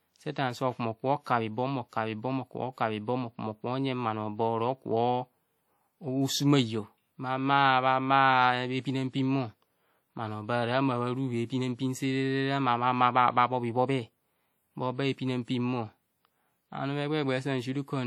setan so kubho oka bhibomo okabhi bomo okumo oko onye bhano boro sumai bhama bhama hepinan pimo, bhano barabha humo bharure hepin ampin sere mma bha bhobhi bho bhe bhobe epina ampimo anu egba o egba san surukor